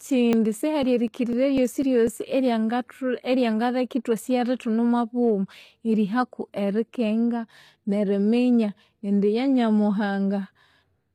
ekyindi, sihali erikirirya ryosiryosi eryangathulha eryangaleka ithwasighalha ithune omwabughuma erihaku erikenga neriminya indi yanyamuhanga